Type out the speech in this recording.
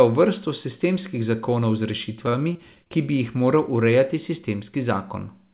v vrsto sistemskih zakonov z rešitvami, ki bi jih moral urejati sistemski zakon.